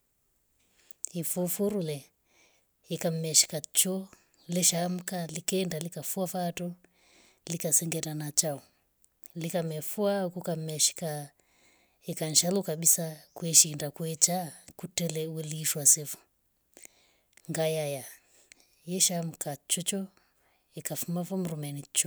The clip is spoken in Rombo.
Ifufuru lee ikameshika chu lee shaamka likeenda likafua faato lika seneta chao lika mefua ukameshika ikanshalo kabisa kweshinda kwetcha kutelewe lishwa sefu. ngayaya ishamka chocho ikafumba fumbrumenk choo.